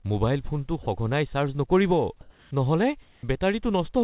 mobile ফোনটো সঘনাই charge নকৰিব নহ’লে বেটাৰীটো নষ্ট